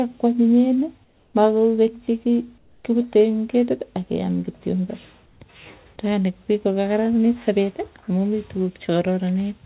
ko anyinyen makou keny kikipute ing ketit akeam kityo. Rano ko kigokararanit sapet amu mi tuguk che kararanen.